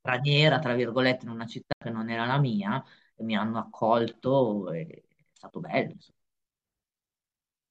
straniera, tra virgolette, in una città che non era la mia, e mi hanno accolto, e è stato bello. insomma.